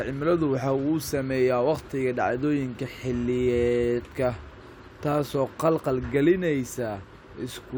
cimiladu waxa uu saameeyaa wakhtiga dhacdooyinka xilliyeedka, taas oo khalkhal galinaysa isku